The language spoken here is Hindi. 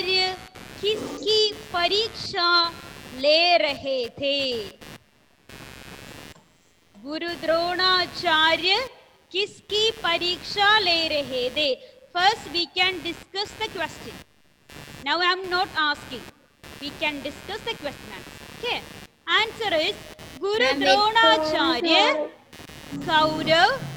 किसकी परीक्षा ले रहे थे गुरु द्रोणाचार्य किसकी परीक्षा ले रहे थे first we can discuss the question now i am not asking we can discuss the question answer okay answer is guru dronacharya kaurav